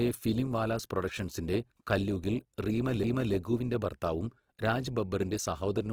ഫിലിംവാലാസ് പ്രൊഡക്ഷൻസിന്റെ കല്യൂഗിൽ റീമ ലഗൂവിന്റെ ഭർത്താവും രാജ് ബബ്ബറിന്റെ സഹോദരനുമായി